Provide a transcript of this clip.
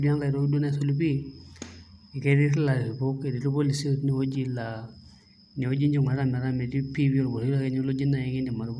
duo enkae toki naisul pii eketii ilarripok, etii irpolisi ootoni tinewueji laa inewueji ninche ing'orita metaa metii pii orpurrishoi naai oji kiindim